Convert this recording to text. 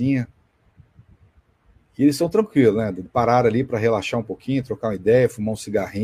E eles estão tranquilos, né? Pararam ali para relaxar um pouquinho, trocar uma ideia, fumar um cigarrinho